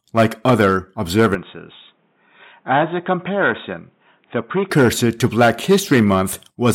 like other observances. As a comparison, the precursor to Black History Month was